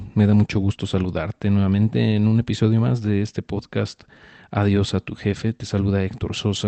Me da mucho gusto saludarte nuevamente en un episodio más de este podcast Adiós a tu jefe, te saluda Héctor Sosa.